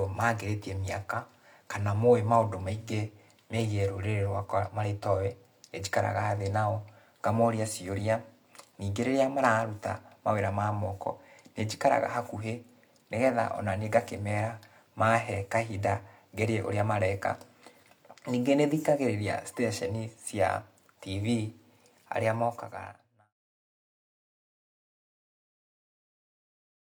mangĩrĩtie mĩaka, kana moĩ maũndũ maingĩ megiĩ rũrĩrĩ rũakwa marĩa itoĩ, nĩnjikaraga thĩ nao, ngamoria ciũria. Ningĩ rĩrĩa mararuta mawĩra ma moko, nĩnjikaraga hakuhĩ, nĩgetha onaniĩ ngakĩmera, mahe kahinda ngerie ũrĩa mareka. Ningĩ nĩthikagĩrĩria ceceni cia TV, arĩa mokaga na ndũmĩrĩri ya mĩikarĩre na mĩtugo ya andũ